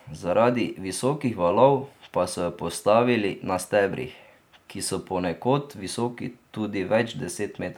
zaradi visokih valov pa so jo postavili na stebrih, ki so ponekod visoki tudi več deset